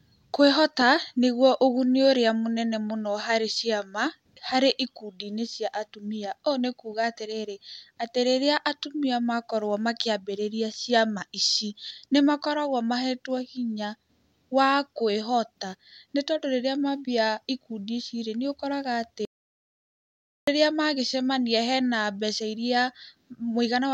Kwĩhota nĩguo ũguni ũrĩa mũnene mũno harĩ ciama, harĩ ikundi -ĩnĩ cia atumia, ũũ nĩ kuga atĩrĩrĩ, atĩ rĩrĩa atumia makorwo makĩambĩrĩria ciama ici, nĩ makoragwo mahetwo hinya wa kwĩhota, nĩ tondũ rĩrĩa mambia ikundi ici rĩ, nĩ ũkoraga atĩ rĩrĩa magĩcemania hena mbeca iria, mũigana